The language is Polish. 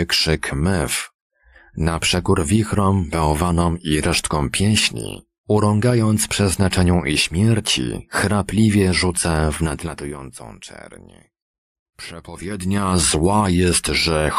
krzyk mew. Na przekór wichrom, bałwanom i resztkom pieśni, urągając przeznaczeniu i śmierci, chrapliwie rzuca w nadlatującą czerń. Przepowiednia zła jest, że